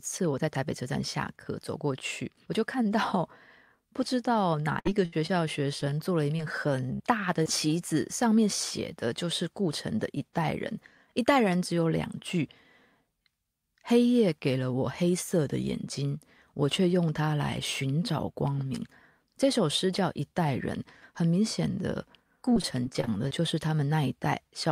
次我在台北车站下课走过去，我就看到不知道哪一个学校学生做了一面很大的旗子，上面写的就是顾城的《一代人》，《一代人》只有两句：黑夜给了我黑色的眼睛。我却用它来寻找光明。这首诗叫《一代人》，很明显的，顾城讲的就是他们那一代小